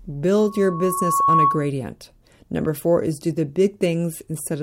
Build your business on a gradient. Number four is do the big things instead